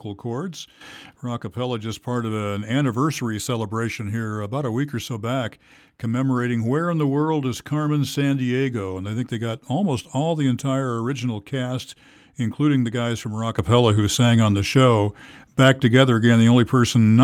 chords. Rockapella just part of an anniversary celebration here about a week or so back, commemorating where in the world is Carmen Sandiego, and I think they got almost all the entire original cast, including the guys from Rockapella who sang on the show, back together again. The only person not able